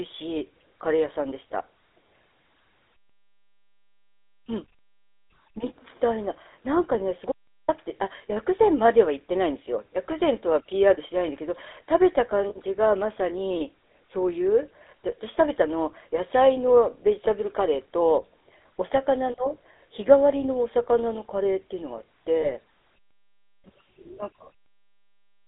味しいカレー屋さんでした。うん。みたいな。なんかね、すごって、あ、薬膳までは言ってないんですよ。薬膳とは PR しないんだけど、食べた感じがまさにそういう、で私食べたの、野菜のベジタブルカレーと、お魚の、日替わりのお魚のカレーっていうのがあって、なんか